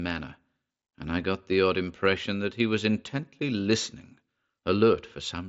manner, and I got the odd impression that he was intently listening, alert for some